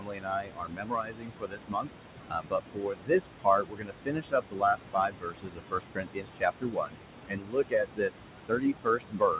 and I are memorizing for this month. Uh, but for this part, we're going to finish up the last five verses of 1 Corinthians chapter 1 and look at this 31st verse